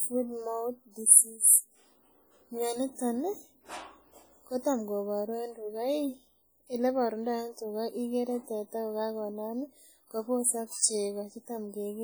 foot mouth disease mioniton ih kotam koboru en tuga eleborundo en tuga ikere kokakinam kobosok chego chetam kekee